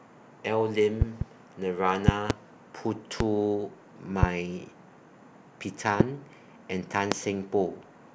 Al Lim Narana Putumaippittan and Tan Seng Poh